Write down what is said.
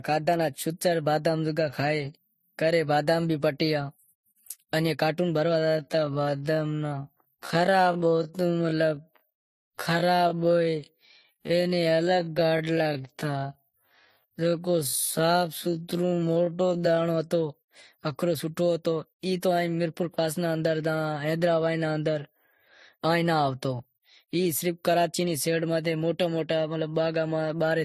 تاریخ ہتی امیں بہ ٹے دہاڑے